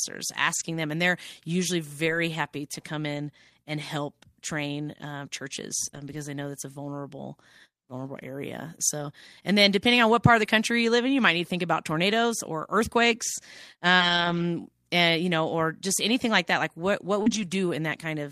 officers, asking them. And they're usually very happy to come in and help train uh, churches um, because they know that's a vulnerable vulnerable area. So, and then depending on what part of the country you live in, you might need to think about tornadoes or earthquakes. Um, uh, you know, or just anything like that. Like, what what would you do in that kind of